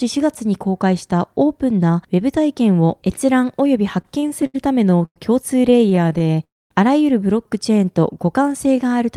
4月に公開したオープンな Web 体験を閲覧及び発見するための共通レイヤーで、あらゆるブロックチェーンと互換性があると